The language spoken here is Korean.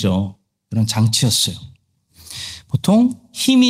그런 장치였어요. 보통 힘이